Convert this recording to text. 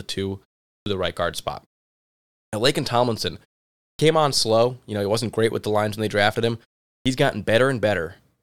two the right guard spot. Now, Laken Tomlinson, he came on slow. You know, he wasn't great with the lines when they drafted him, but he's gotten better and better.